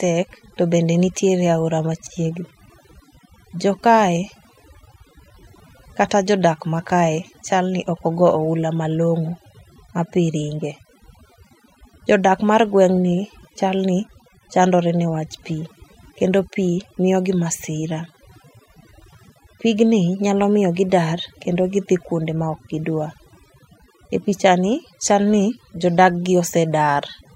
matek to bende nitiere aora machiegni. Jo kae kata jodak ma kae chalni ok ogo ohula malong'o ma pii ringe. Jodak mar gweng'ni chal ni chandore newach pii kendo pii miyogi masira . Pigni nyalo miyo gidar kendo gidhi kuonde ma ok gidwar . E picha ni chalni jodag gi osedar.